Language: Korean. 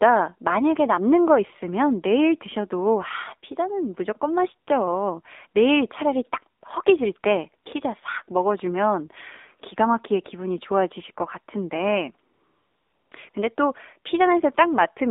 것보다 만약에 남는 거 있으면 내일 드셔도, 아, 피자는 무조건 맛있죠. 내일 차라리 딱 허기질 때 피자 싹 먹어주면 기가 막히게 기분이 좋아지실 것 같은데. 근데 또 피자 냄새 딱